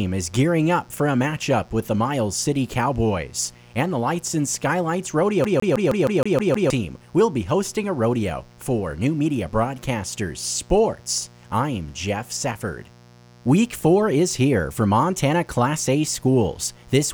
is gearing up for a matchup with the Miles City Cowboys, and the Lights and Skylights rodeo team will be hosting a rodeo for New Media Broadcasters Sports. I'm Jeff Sefford. Week 4 is here for Montana Class A schools. This